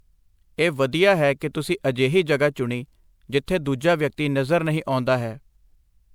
ਇਹ ਵਧੀਆ ਹੈ ਕਿ ਤੁਸੀਂ ਅਜਿਹੀ ਜਗ੍ਹਾ ਚੁਣੀ, ਜਿੱਥੇ ਦੂਜਾ ਵਿਅਕਤੀ ਨਜ਼ਰ ਨਹੀਂ ਆਉਂਦਾ ਹੈ।